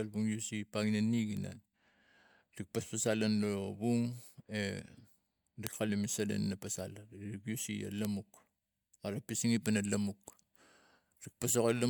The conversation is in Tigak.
kalapang use page na nik paspasal lavong erik kalapang use page na nik paspasal lavong. erik kalume salan ina pasal use lamuk kare pese pana lamuk pasako